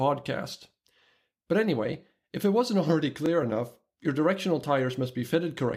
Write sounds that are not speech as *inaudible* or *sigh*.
podcast. But anyway, if it wasn't *laughs* already clear enough, your directional tires must be fitted